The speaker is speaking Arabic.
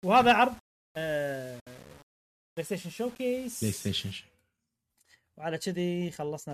وهذا عرض بلاي ستيشن شو كيس بلاي ستيشن شو. وعلى كذي خلصنا